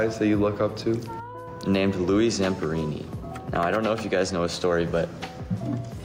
wise that you look up to? Named Louis Zamperini. Now, I don't know if you guys know his story, but